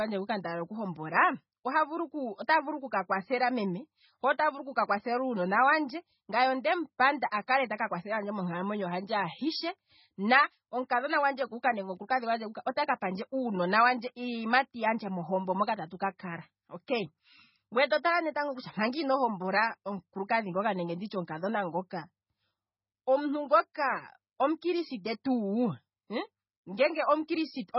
gwandje nguka ndaala oku hombola, ohavu, ota vulu okuka kwathela meme, he ota vulu okuka kwathela uunona wandje, ngaye ondemu panda aka kale ta kwathelendje monkalamwenyo handje ahishe, na omukulukadhi gwandje otaka pandje uunona wandje, iiyimati yandje mohombo moka tatu ka kala, okay, ngweye to tala ne kutya manga ino hombola omukulukadhi ngoka nenge nditye omukadhona ngoka omuntu ngoka omukriste tuu, ngeenge omukriste,